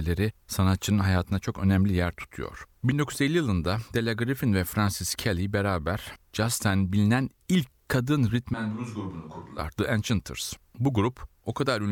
turneleri sanatçının hayatına çok önemli yer tutuyor. 1950 yılında Della Griffin ve Francis Kelly beraber Justin bilinen ilk kadın rhythm blues grubunu kurdular. The Enchanters. Bu grup o kadar